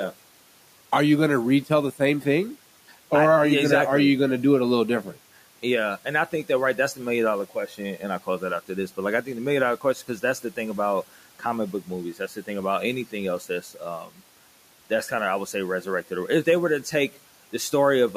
Are you going to retell the same thing? Or are you gonna, are you gonna do it a little different? Yeah, and I think that right, that's the million dollar question, and I close that after this. But like, I think the million dollar question because that's the thing about comic book movies. That's the thing about anything else that's um that's kind of I would say resurrected. Or if they were to take the story of